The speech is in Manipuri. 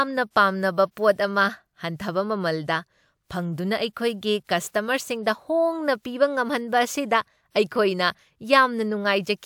ꯄꯥꯝꯅꯕ ꯄꯣꯠ ꯑꯃ ꯍꯟꯊꯕ ꯃꯃꯜꯗ ꯐꯪꯗꯨꯅ ꯑꯩꯈꯣꯏꯒꯤ ꯀꯁꯇꯃꯔꯁꯤꯡꯗ ꯍꯣꯡꯅ ꯄꯤꯕ ꯉꯝꯍꯟꯕ ꯑꯁꯤꯗ ꯑꯩꯈꯣꯏꯅ ꯌꯥꯝꯅ ꯅꯨꯡꯉꯥꯏꯖꯈꯤ